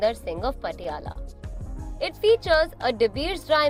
Singh of Patiala. It features a De Beers